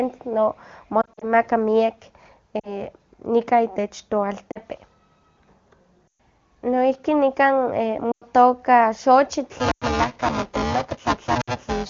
O motemaka miek nikan itech toaltepe. Noihki niakn motooka xochitl, no melahka motemaka tlatlamantli